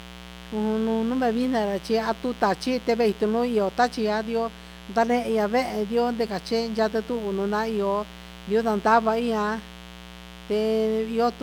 un na vine a chi tachi teve itu nui io tachi ia ndioo na vehe ndio nde ca chee yate tuvo un naa io yu ta ndava ian te io un